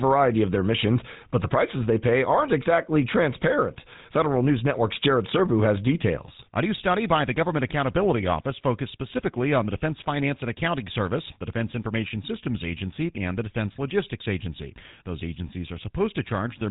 variety of their missions, but the prices they pay aren't exactly transparent. Federal News Network's Jared Serbu has details. A new study by the Government Accountability Office focused specifically on the Defense Finance and Accounting Service, the Defense Information Systems Agency, and the Defense Logistics Agency. Those agencies are supposed to charge their